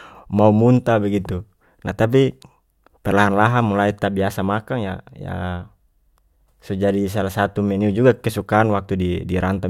muntah bagitu nah tapi perlahan lahan mulai tabiasa makang yah-yah so jadi salah satu menu juga kesukaan waktu dirantau